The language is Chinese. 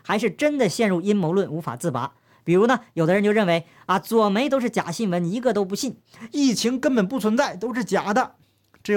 还是真的陷入阴谋论无法自拔。比如呢，有的人就认为啊，左媒都是假新闻，一个都不信，疫情根本不存在，都是假的。这